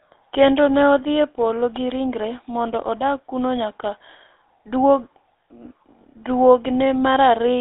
Kendo ne odhi e Polo gi ringre, mondo odag kuno nyaka duogne mar ariyo